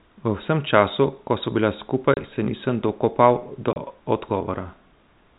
V vsem času, ko sva bila skupaj, se nisem dokopal do odgovora.